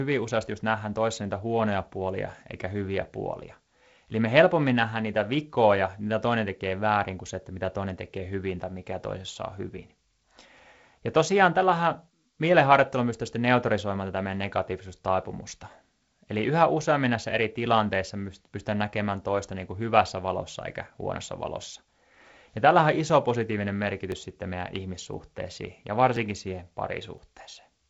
hyvin useasti just nähdään toisessa niitä huonoja puolia eikä hyviä puolia. Eli me helpommin nähdään niitä vikoja, mitä toinen tekee väärin, kuin se, että mitä toinen tekee hyvin tai mikä toisessa on hyvin. Ja tosiaan tällähän Mielenharjoittelu myös pystyy neutralisoimaan tätä meidän negatiivisuustaipumusta. Eli yhä useammin näissä eri tilanteissa pystytään näkemään toista niin kuin hyvässä valossa eikä huonossa valossa. Ja tällä on iso positiivinen merkitys sitten meidän ihmissuhteisiin ja varsinkin siihen parisuhteeseen.